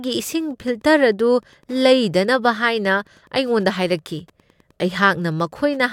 ꯏꯁꯤꯡ ꯐꯤꯜꯇꯔ ꯑꯗꯨ ꯂꯩꯗꯅꯕ ꯍꯥꯏꯅ ꯑꯩꯉꯣꯟꯗ ꯍꯥꯏꯔꯛꯈꯤ꯫ ꯑꯩꯍꯥꯛꯅ ꯃꯈꯣꯏꯅ